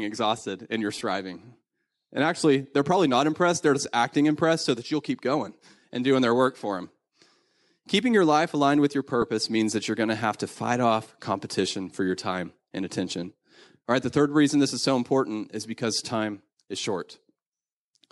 exhausted and your striving. And actually, they're probably not impressed, they're just acting impressed so that you'll keep going and doing their work for him. Keeping your life aligned with your purpose means that you're going to have to fight off competition for your time and attention. All right, the third reason this is so important is because time is short.